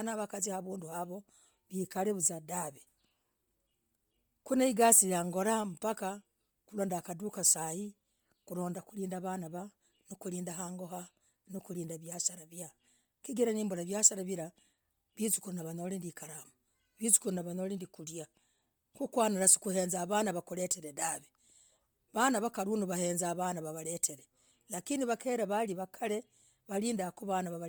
vuzaa. dahvee. hili, igasii ne yangolah mpakah. ndakandukah. saii. kulinda. hangoo. yaa, kulinda vaanah, waaah, kulinda visharah viaya, chigirah. neevulah, visharah viilah, visukuruu nee. wanyolendii. hekalam, visukuruu n wanyolendii kuliya, visukuruu kuu, kwanyalah kuezah lakini, vanduu. wakalee. walindagah, vanaa.